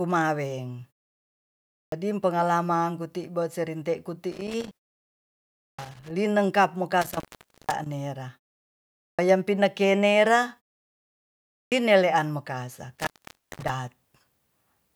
kumaweng jadi pengalaman serinte kutii linegkap mokase neira wayang pinda keinera linelean makasa adat